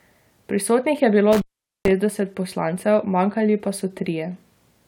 Prisotnih je bilo dvainšestdeset poslancev, manjkali pa so trije.